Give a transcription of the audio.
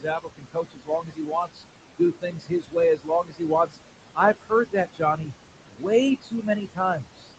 Dabo can coach as long as he wants, do things his way as long as he wants. I've heard that, Johnny, way too many times.